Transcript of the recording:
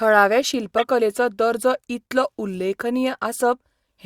थळावे शिल्पकलेचो दर्जो इतलो उल्लेखनीय आसप